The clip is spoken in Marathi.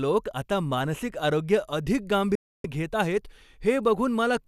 लोक आता मानसिक आरोग्य अधिक गांभीर्याने घेत आहेत हे बघून मला